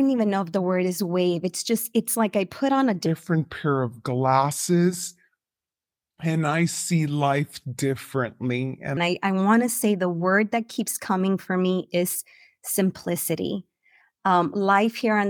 don't even know if the word is wave. It's just, it's like I put on a different pair of glasses and I see life differently. And I, I want to say the word that keeps coming for me is simplicity. Um, life here on